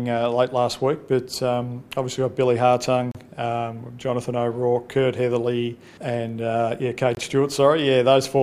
uh, late last week, but um, obviously we've got Billy Hartung, um, Jonathan O'Rourke, Kurt Heatherley, and uh, yeah, Cade Stewart. Sorry, yeah, those four